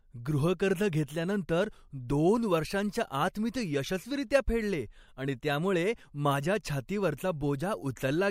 गृहकर्ज घेतल्यानंतर दोन वर्षांच्या आत मी ते यशस्वीरित्या फेडले आणि त्यामुळे माझ्या छातीवरचा बोजा उचलला